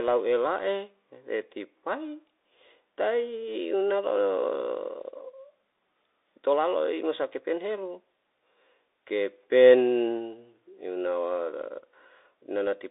lau ela'e, etipai tai unalo'o tolalo inusa kepen helu, kepen nono, nono